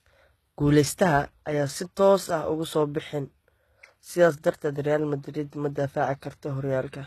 Guuleystaha ayaan si toos ah ugu soo bixin, sidaas darteed Real Madrid ma difaaci karto horyaalka.